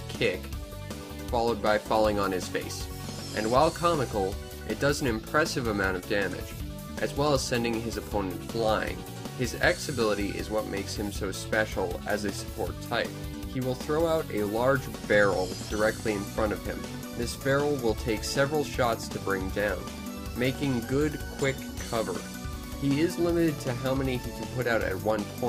kick, followed by falling on his face. And while comical, it does an impressive amount of damage, as well as sending his opponent flying. His X ability is what makes him so special as a support type. He will throw out a large barrel directly in front of him. This barrel will take several shots to bring down, making good, quick cover. He is limited to how many he can put out at one